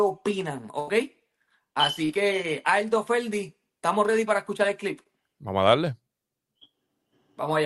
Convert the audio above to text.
opinan, ¿ok? Así que, Aldo Feldi, estamos ready para escuchar el clip. Vamos a darle. Vamos